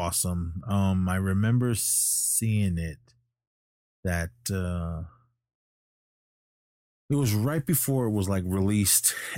awesome. Um, I remember seeing it that uh, it was right before it was like released